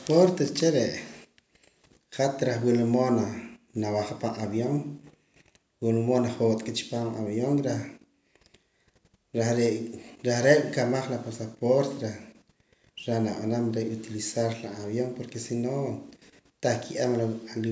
pasaporte uche' re' hat reh wila mood nawajaa pan avión, wila mood najotka chi paam avión reh are' nkamaj la pasaporte reh nab'anam utilizar la avión porque si no tah nkiye'em